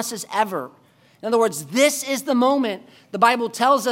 ever. In other words, this is the moment the Bible tells us